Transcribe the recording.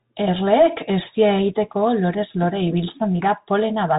Erleek eztia egiteko lorez lore ibiltzen dira polena